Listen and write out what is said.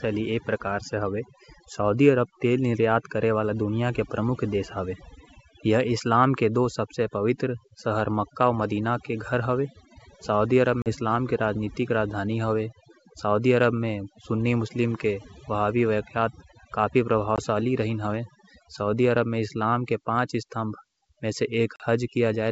म एक अरब देश हावय। ए ह इस्लामिक राजतंत्र हरय। सउदी अरब के बारे म कतकोन बिसेस बात। सऊदी अरब के राजधानी रियाद हवय। ए ह विशव के दूसर सबले बड़का तेल उत्पादक अउ। सबले बड़े तेल निर्यातक हरय। मक्का अउ मदीना सऊदी अरब म इस्लाम के दू ठिन पवित्र सहर हरय। सऊदी अरब के राजभाषा अरबी हावय। सऊदी अरब म इस्लाम आधिकारिक धर्म हरय।